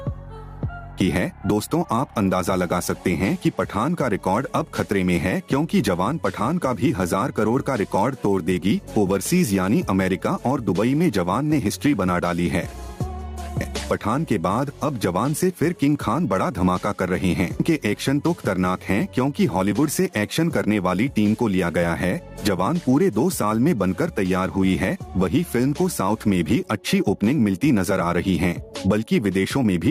की है दोस्तों आप अंदाजा लगा सकते हैं कि पठान का रिकॉर्ड अब खतरे में है क्योंकि जवान पठान का भी हजार करोड़ का रिकॉर्ड तोड़ देगी ओवरसीज यानी अमेरिका और दुबई में जवान ने हिस्ट्री बना डाली है पठान के बाद अब जवान से फिर किंग खान बड़ा धमाका कर रहे हैं के एक्शन तो खतरनाक है क्योंकि हॉलीवुड से एक्शन करने वाली टीम को लिया गया है जवान पूरे दो साल में बनकर तैयार हुई है वही फिल्म को साउथ में भी अच्छी ओपनिंग मिलती नजर आ रही है बल्कि विदेशों में भी